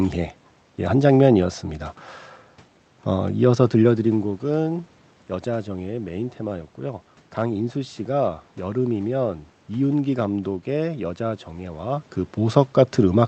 정희의 예, 한 장면이었습니다. 어, 이어서 들려드린 곡은 여자 정의의 메인 테마였고요. 강인수 씨가 여름이면 이윤기 감독의 여자 정예와 그 보석 같은